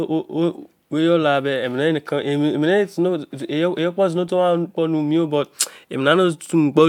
kpo yoi bee e numu were mi